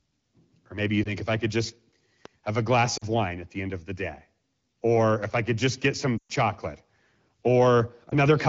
Or maybe you think if I could just have a glass of wine at the end of the day, or if I could just get some chocolate, or another cup